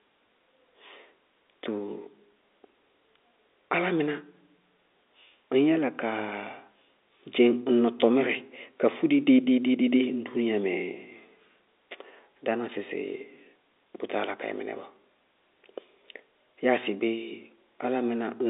Tɔɔ, álámɩná, ŋñ yalauka dzɩŋ ŋ nɔtɔmírɛ ka fú dɩ déidéi ŋ dúúniamɛɛ? Dáá ná sɩsɩ bʋ táa yála ka yɛ mɩnɛ bɔɔ. Yáa sɩbé, álámɩná ŋ